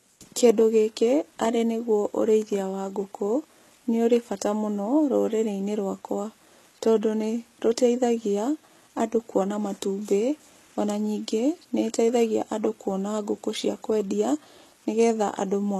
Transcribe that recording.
Kĩndũ gĩkĩ arĩ nĩguo ũrĩithia wa ngũkũ, nĩ ũrĩ bata mũno rũrĩrĩ-inĩ rwakwa, tondũ nĩ rũteithagia andũ kuona matumbĩ. O na nyingĩ nĩ rũteithagia andũ kuona ngũkũ cia kwendia nigetha andũ